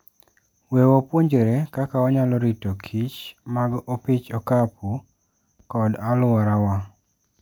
We wapuonjre kaka wanyalo ritokich mag opich okapu kod alworawa.